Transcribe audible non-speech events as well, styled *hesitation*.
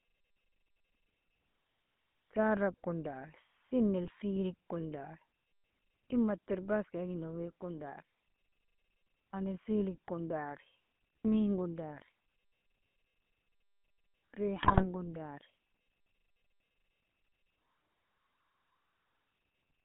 *hesitation* sara kondar, sin alfel kondar, imat tarbas igina wakondar, adan alfel kondari, noise kondar, rihan kondar.